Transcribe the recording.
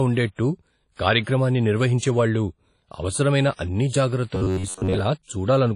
ఉండేట్టు కార్యక్రమాన్ని నిర్వహించేవాళ్ళు అవసరమైన అన్ని జాగ్రత్తలు తీసుకునేలా చూడాలనుకుంటున్నాను.